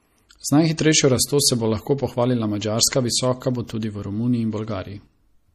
Z najhitrejšo rastjo se bo lahko pohvalila Madžarska, visoka bo tudi v Romuniji in Bolgariji.